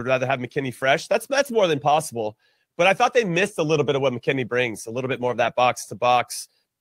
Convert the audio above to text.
would rather have McKennie fresh? That's that's more than possible. But I thought they missed a little bit of what McKennie brings, a little bit more of that box to box